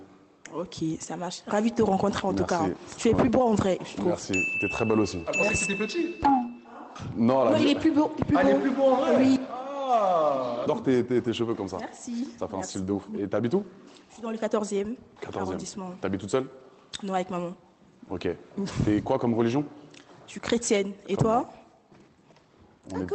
Ok, ça marche. Ravi de te rencontrer en tout cas. Hein. Tu es plus beau en vrai, je trouve. Merci, t'es très belle aussi. Ah, parce que c'était petit Non, là, non il est plus beau. Il est plus beau. Ah, il est plus beau en vrai Oui. Ah tes, tes, cheveux comme ça. Merci. Ça fait un style de ouf. Et t'habites où Je suis dans le 14e, 14e. arrondissement. T'habites toute seule Non, avec maman. Ok. T'es quoi comme religion Je suis chrétienne. Et toi on est